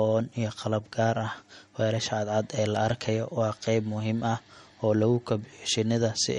aqoon, iyo qalab gaar ah. Weelasha cadcad ee la arkayo waa qayb muhiim ah oo lagu kobciyo shinnida si